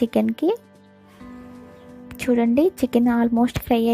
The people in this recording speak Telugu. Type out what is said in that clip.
చికెన్కి చూడండి చికెన్ ఆల్మోస్ట్ ఫ్రై